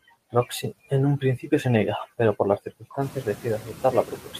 Roxy en un principio se niega, pero por las circunstancias decide aceptar la propuesta.